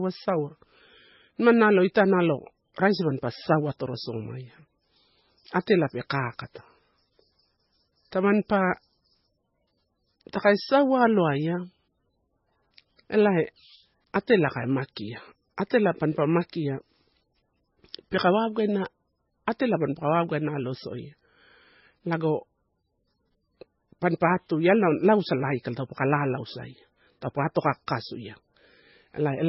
sasaua, ma nalo ita nalo raisi mampa sasau atoro somaia. Atela pe kakata. Tamanipa, taka sasau aloaia elae atela ka makia, atela pampa makia peka wawagana, atela panka wawagana alosoia lago pampa atuia ela na lausala aikala taupe ka lalausaia taupe atoka kakasuia ela, ela